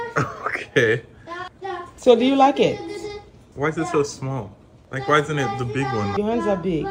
Okay. So do you like it? Why is it so small? Like, why isn't it the big one? Your hands are big.